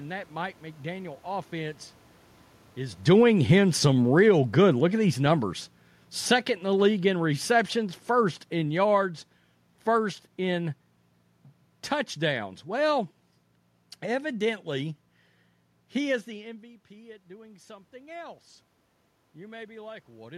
that Mike McDaniel offense is doing him some real good. Look at these numbers second in the league in receptions, first in yards, first in touchdowns. Well, evidently, he is the MVP at doing something else. You may be like, what